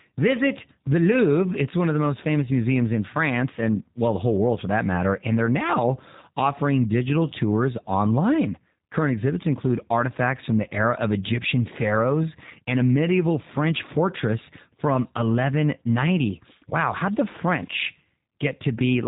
Visit the Louvre. It's one of the most famous museums in France and, well, the whole world for that matter. And they're now offering digital tours online. Current exhibits include artifacts from the era of Egyptian pharaohs and a medieval French fortress from 1190. Wow, how'd the French get to be